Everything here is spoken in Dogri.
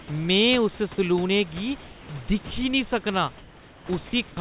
में उस सलूने गी दिक्खी नेईं सकनां, उस्सी